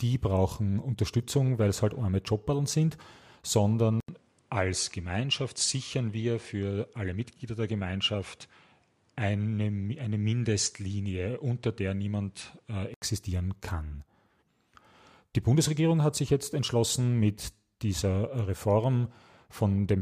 die brauchen Unterstützung, weil es halt arme Jobballen sind, sondern als Gemeinschaft sichern wir für alle Mitglieder der Gemeinschaft eine, eine Mindestlinie, unter der niemand äh, existieren kann. Die Bundesregierung hat sich jetzt entschlossen, mit dieser Reform von dem